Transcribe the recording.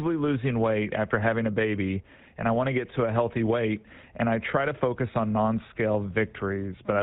losing weight after having a baby, and I want to get to a healthy weight. And I try to focus on non-scale victories, but mm-hmm.